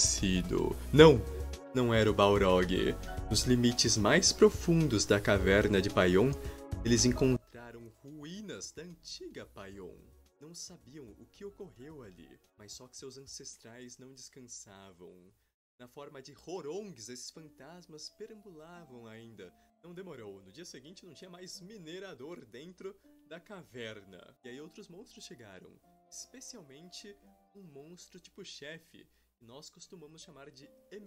adormecido. Não, não era o Balrog. Nos limites mais profundos da caverna de Payon, eles encontraram ruínas da antiga Payon não sabiam o que ocorreu ali, mas só que seus ancestrais não descansavam. Na forma de horongs, esses fantasmas perambulavam ainda. Não demorou, no dia seguinte não tinha mais minerador dentro da caverna. E aí outros monstros chegaram, especialmente um monstro tipo chefe, que nós costumamos chamar de